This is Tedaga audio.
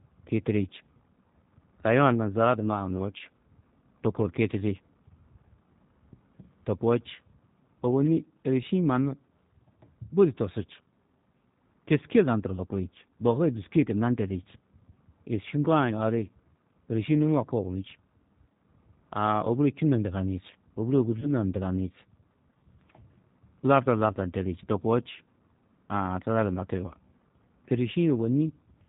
kiitiri či, kayuã na Zala gunnoó haŋuú či, lukuru kiitiri, to koo či. Ôwonni êriši-ĩ mannu budi tosú či, têske landuru lukuri či, dohu yê dûski yê gunna ndedi či, êriši ŋgoo-ã yuhadi, êriši nûu-ã koo gunú či, aã ôbure čû na ndugani či, ôbure ôguzuu na ni ndugani či, larda, larda ndedi či, to koo či. Aã tada gunna tuyuha. Êriši-ĩ ôwonni.